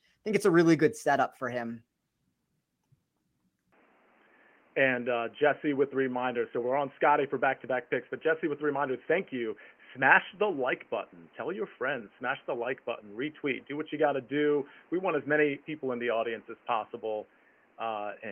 I think it's a really good setup for him. And uh, Jesse with the reminder. So we're on Scotty for back to back picks, but Jesse with the reminder, thank you. Smash the like button. Tell your friends, smash the like button, retweet, do what you got to do. We want as many people in the audience as possible. Uh, and